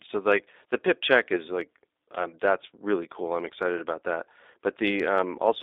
so like the PIP check is like um, that's really cool. I'm excited about that. But the um, also